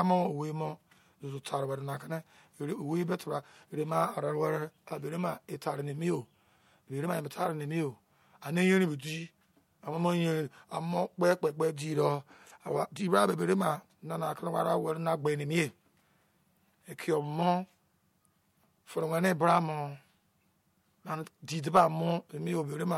am owei mo osu tare were nana keme owei kpo te bra ere ma are were ere ma e tera eni yi era mi tera nimi yo ere ma emu tera nimi yo ane yerin bo di a mumu yerin amu kpe kpe kpe di do di bra bo ere ma nana ke ware were gbe mi ye kio mo fere wene bra mo ba di diba mo emi me ere ma